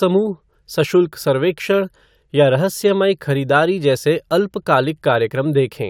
समूह, सशुल्क सर्वेक्षण, या रहस्यमय खरीदारी जैसे अल्पकालिक कार्यक्रम देखें।